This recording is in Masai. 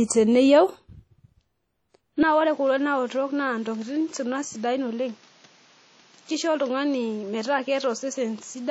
teneyieu ,naa ore kuna le naotok naa ntokitin sidain kuna oleng'.kisho oltungani metaa keeta osesen sidai.